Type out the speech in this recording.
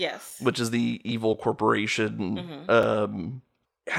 yes, which is the evil corporation, mm-hmm. um,